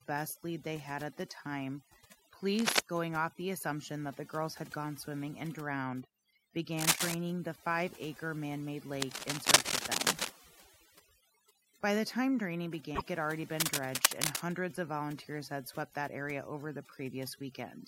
best lead they had at the time, police, going off the assumption that the girls had gone swimming and drowned, began draining the five acre man made lake in search of them. By the time draining began, had already been dredged and hundreds of volunteers had swept that area over the previous weekend.